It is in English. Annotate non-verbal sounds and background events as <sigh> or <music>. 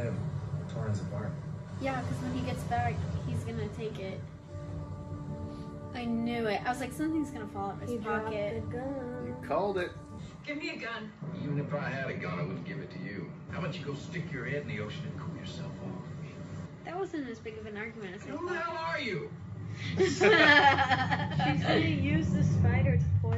have torn us apart. Yeah, because when he gets back, he's going to take it. I knew it. I was like, something's gonna fall out of his he pocket. You called it. Give me a gun. Even if I had a gun, I wouldn't give it to you. How about you go stick your head in the ocean and cool yourself off? That wasn't as big of an argument as I Who the hell are you? <laughs> She's gonna use the spider to